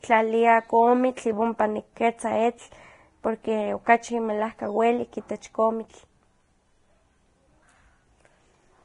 niktlali komitl, iwa ompa niketza etl, porque okachi melahka welik itech komitl.